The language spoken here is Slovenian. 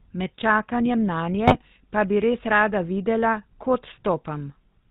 Med čakanjem nanje pa bi res rada videla, kod stopam.